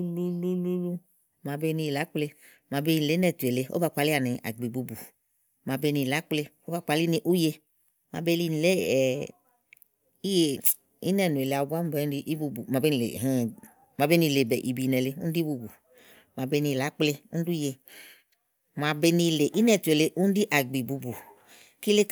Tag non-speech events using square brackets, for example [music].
ulu ulu ulu ulu ululu màa be ni yìlè ákple, màa be ni yìlè ínɛ̀tù èle ówó ba kpalíà ni àgbì ìbubù. màa be ni yìlè ákple ówó ba kpalíà ni úye màa be màa be ni yìlè [hesitation] ínɛ̀nù èle awu búá ɖi íbùbù màa be ni yìlè ìbììnɛ̀ le úni ɖí íbùbù màa be ni yilè ákple úni ɖí úye màa bèé ni yìlè ínɛ̀tù èle